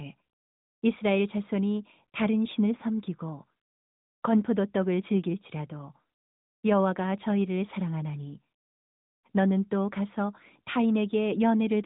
이스라엘 자손이 다른 신을 섬기고 건포도 떡을 즐길지라도 여호와가 저희를 사랑하나니 너는 또 가서 타인에게 연애를